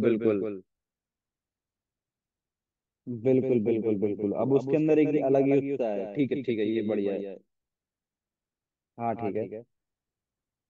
बिल्कुल बिल्कुल बिल्कुल बिल्कुल अब उसके अंदर एक अलग ही उत्साह है ठीक है ठीक है ये बढ़िया है हाँ ठीक है